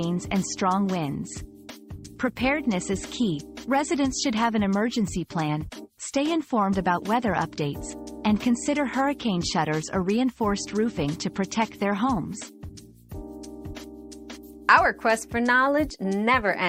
rains and strong winds. Preparedness is key. Residents should have an emergency plan, Stay informed about weather updates, and consider hurricane shutters or reinforced roofing to protect their homes. Our quest for knowledge never